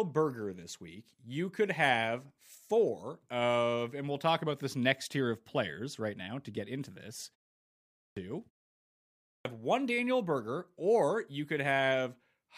Berger this week, you could have four of, and we'll talk about this next tier of players right now to get into this two. have one Daniel Berger, or you could have